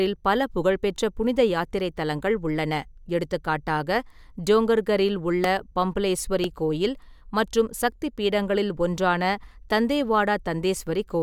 பல புகழ்பெற்ற புனித யாத்திரைத் தலங்கள் உள்ளன, எடுத்துக்காட்டாக டோங்கர்கரில் உள்ள பம்ப்லேஸ்வரி கோயில் மற்றும் சக்தி பீடங்களில் ஒன்றான தந்தேவாடா தந்தேஸ்வரி